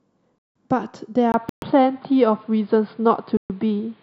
but there are plenty of reasons not to be